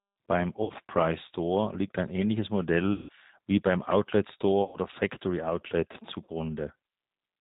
Beim Off-Price-Store liegt ein ähnliches Modell wie beim Outlet-Store oder Factory Outlet zugrunde.